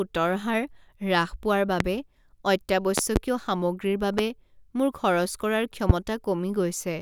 সুতৰ হাৰ হ্ৰাস পোৱাৰ বাবে অত্যাৱশ্যকীয় সামগ্ৰীৰ বাবে মোৰ খৰচ কৰাৰ ক্ষমতা কমি গৈছে